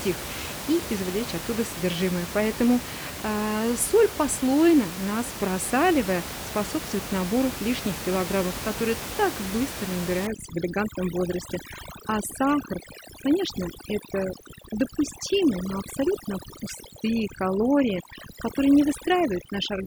их. И из извлечь оттуда содержимое. Поэтому э, соль послойно, нас просаливая, способствует набору лишних килограммов, которые так быстро набираются в элегантном возрасте. А сахар, конечно, это допустимые, но абсолютно пустые калории, которые не выстраивают наш